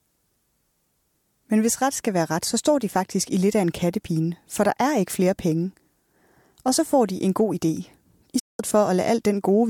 Men hvis ret skal være ret, så står de faktisk i lidt af en kattepine, for der er ikke flere penge. Og så får de en god idé. I stedet for at lade al den gode